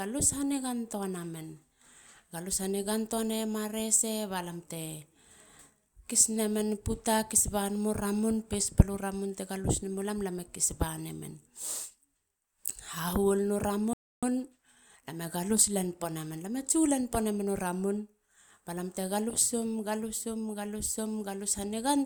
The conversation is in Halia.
galus ha nigan tuanamen. galus ha nigan tua neiema rese. balam te kis nemeni puta. kis ba neiemu ramun. pespalu ramun te galus nemulam. lam e kis ba nemen. Ha huolunu ramun. lam e galus len ponemen. lam e tsu len ponemen u ramun. ba lamte ggalusum. galusum. galus ha nigantua